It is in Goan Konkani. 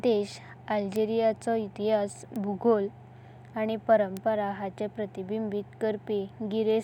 देशा अल्जेरीयाचो इतिहास। भूगोल आनी परंपरा हांचें प्रतिबिंबित करपी गिरस्ता